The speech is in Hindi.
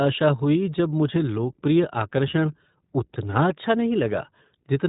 निराशा हुई जब मुझे लोकप्रिय आकर्षण उतना अच्छा नहीं लगा जितना